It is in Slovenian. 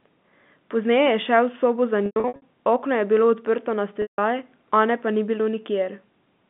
Pozneje je šel v sobo za njo, okno je bilo odprto na stežaj, Ane pa ni bilo nikjer.